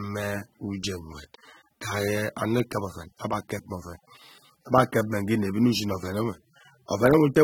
areme uje nwet-vahi ano ikep oven agbe kep me oven, ebe kep me nghee inevi innee uyini ovenewe oven ewe iteme